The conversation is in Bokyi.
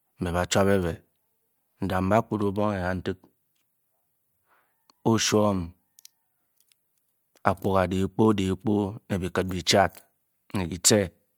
ep-n'dam' bakut kantak o'ferw o chwon akpuga di'kpu-dikpu né biker be byichat ne kyiket